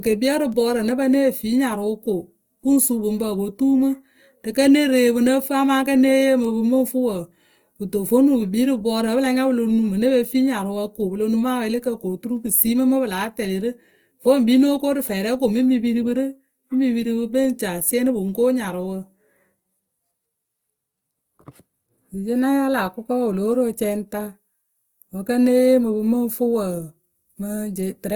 ke kpii ǝrǝ bɔɔrǝ wǝ́ ŋ́ nǝ pǝ ŋ́ neh fii nyarʊ ko pǝ ŋ suu pǝ ŋ pǝ pǝ po tuumǝ rǝ kǝ́ ŋ́ ne re pǝ nǝ fǝ amaa kǝ́ ŋ́ née yee mǝ pǝ mǝ ŋ fɛ wǝǝ kɨto vonu pǝ kpii rǝ bɔɔrǝ wǝ́ pǝ la nya pǝ lo nuŋ ŋmǝ ne pe fii nyarʊwǝ ko pǝ lo nuŋ mǝ awɛɛlɩkǝ ko oturu pǝ siimǝ mǝ pǝ láa tɛlɩ rǝ. Vo ŋ́ kpii ŋ́ nóo ko rǝ fɛɛrɛ ko mǝ ŋ mǝ piri pǝ rǝ, mǝ ŋ mǝ piri pǝ pǝ ŋ ci a siɛnɩ pǝ; n ko nyarʊwǝ. jeece ŋ́ na yaalǝ akʊkɔpǝ wǝ lóo ro cɛŋta Wǝ́ kǝ́ ŋ́ née yee mǝ pǝ mǝ ŋ fǝ wǝǝ, mǝŋ tǝrɛ